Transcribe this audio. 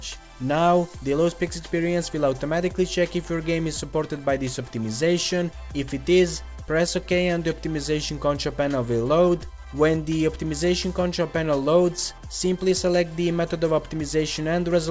Now, the LowSpecs experience will automatically check if your game is supported by this optimization, if it is, press OK and the optimization control panel will load, when the optimization control panel loads, simply select the method of optimization and